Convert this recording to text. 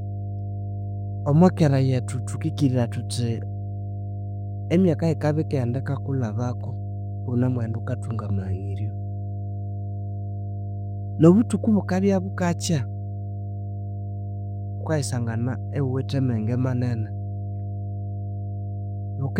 omokera yethu thukikiriraya thuthi emyaka yikabya yikaghenda yikakulhabako, iwunamuwenda wukathunga amaghaniryo. Nobuthuku bukabya bukakya wukayisangana iwuwithe menge manene.